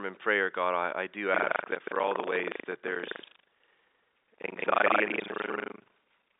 prayer, God, I, I do ask that for all the ways that there's anxiety in this room